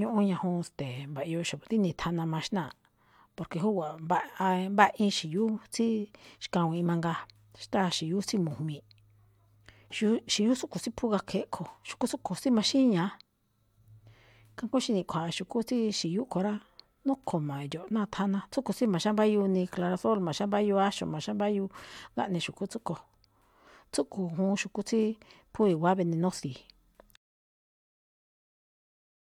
Ñúꞌún ñajuun, ste̱e̱, mba̱ꞌyoo xa̱bo̱ díni thana maxnáaꞌ, porque júwa̱ꞌ mbaꞌa- mbaꞌiin xi̱yú tsí xkawi̱inꞌ mangaa. Xtáa xi̱yú tsí mu̱jmi̱i̱ꞌ, xi̱yú tsúꞌkhue̱n tsí phú gakhe̱ eꞌkho̱, xu̱kúꞌ tsúꞌkho̱ tsí maxíña̱á, kajngó xí niꞌkhua̱a̱ xu̱kú tsí x̱yú kho̱ rá, núkho̱ maidxo̱ꞌ ná thana, tsúꞌkho̱ tsí ma̱xámbáyúu ni clarasol, ma̱xámbáyúu áxo̱, maxámbáyúu gáꞌne xu̱kú tsúꞌkho̱. Tsúꞌkho̱ juun xu̱kú phú i̱wa̱á benenósi̱i̱, kajngó ndaꞌyóo dí, e̱ste̱e̱, xí niꞌkhua̱a̱